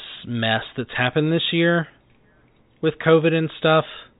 this mess that's happened this year with COVID and stuff.